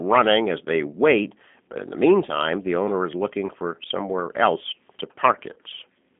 running as they wait, but in the meantime, the owner is looking for somewhere else to park it.